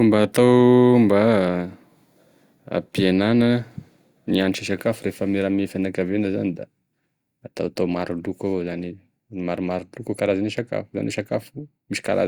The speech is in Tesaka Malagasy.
fomba hatao mba hampihenana gne hagnitrin'e sakafo rehefa miaraka ame fianakavia zany da hataotao maro loko evao zany izy, maromaro loko avao karazan'e sakafo, izany hoe sakafo misy